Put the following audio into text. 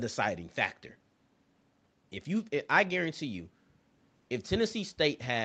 deciding factor. If you, I guarantee you, if Tennessee State